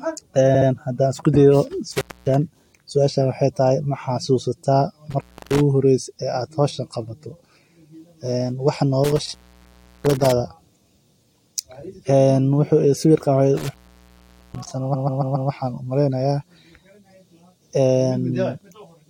Hadaan isku dayo waxaay tahay ma xasuusta oogu horeyse ee aad howshan qabato waxaa aay ila tahay